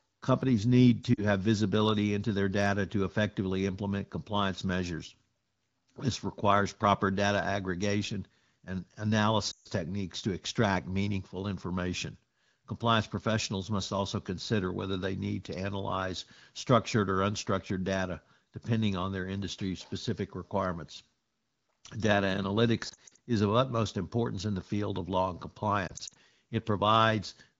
Companies need to have visibility into their data to effectively implement compliance measures. This requires proper data aggregation and analysis techniques to extract meaningful information. Compliance professionals must also consider whether they need to analyze structured or unstructured data, depending on their industry specific requirements. Data analytics is of utmost importance in the field of law and compliance. It provides